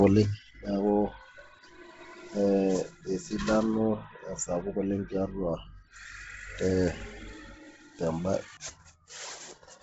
ee esidano esapukboleng tiatua